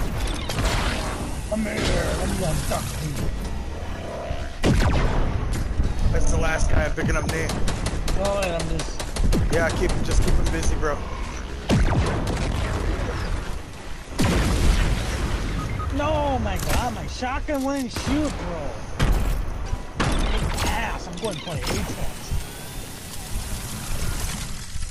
Come here, let me last guy. I'm picking up Nate. Oh, and I'm just. Yeah, keep just keep him busy, bro. No, oh my God, my shotgun wouldn't shoot, bro. Ass, I'm going to play Apex.